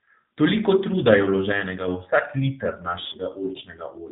Toliko truda je vloženega v vsak liter našega oljčnega